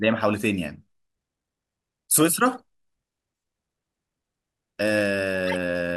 ليا محاولتين يعني سويسرا آه،